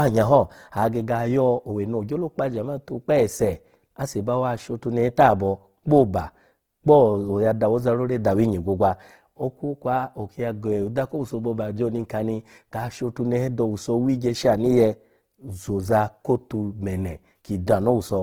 anya ho, agege ayo owe no gyolo kpa ajama tukpa ese, ase bawa shotune he tabo kpo oba kpo oya dawo oza rore kpi inyi gwogwa, okwokwa okiya go oda ko owusa boba byoni nkani ga shotunehe do owuso wigye shanu iye zoza kotu mene ki dano owuso